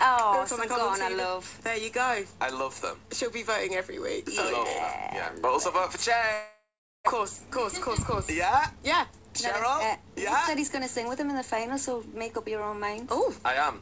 Oh, some Ghana love. There you go. I love them. She'll be voting every week. So. I love yeah. them, yeah. But also vote for Jay. course, of course, of course, of course. yeah? Yeah. Cheryl? No, uh, uh, yeah? He said he's going to sing with him in the final, so make up your own mind. Oh. I am.